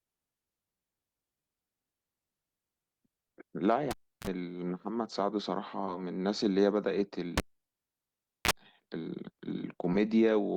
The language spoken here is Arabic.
لا يا ال- محمد سعد صراحة من الناس اللي هي بدأت ال ال الكوميديا